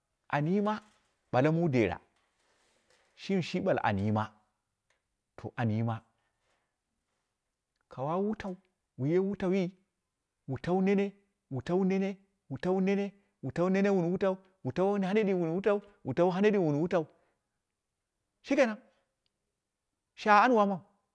an yima, bale muu dexa, shi- shi ɓalla an zima, to an yima ku wai wutau, wuye wutauyi wu taw nen wutau nene wu tau nene, wu tau nene wu wutau, wu tau haneɗi wan wutau, wu tan haneɗi wun wutau, shikenan, shagha an wamau,